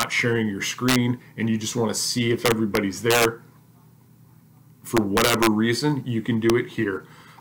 sharing your screen and you just want to see if everybody's there for whatever reason, you can do it here.